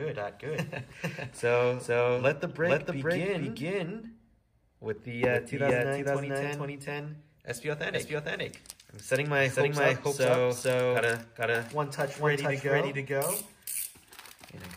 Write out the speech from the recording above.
that good. so let the break begin with the 2009-2010 uh, Authentic. I'm setting my hopes up, so got a one touch ready to go.